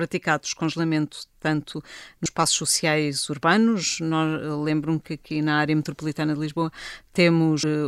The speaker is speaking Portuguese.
praticados. Congelamento tanto espaços sociais urbanos, lembro-me que aqui na área metropolitana de Lisboa temos eh,